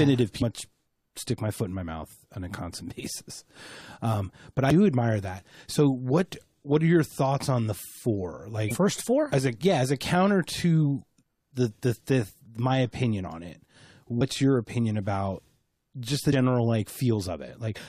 definitive yeah. much stick my foot in my mouth on a constant basis. Um, but I do admire that. So what what are your thoughts on the four? Like first four? As a yeah, as a counter to the the the my opinion on it. What's your opinion about just the general like feels of it. Like